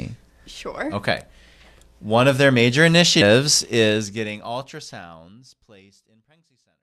me? Sure. Okay. One of their major initiatives is getting ultrasounds placed in pregnancy centers.